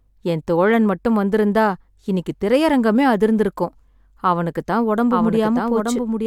என் தோழன் மட்டும் வந்துருந்தா இன்னிக்குத் திரையரங்கமே அதிர்ந்து இருக்கும், அவனுக்குத் தான் உடம்பு முடியாம போச்சு.